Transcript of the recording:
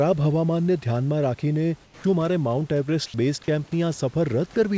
ખરાબ હવામાનને ધ્યાનમાં રાખીને, શું મારે માઉન્ટ એવરેસ્ટ બેઝ કેમ્પની આ સફર રદ કરવી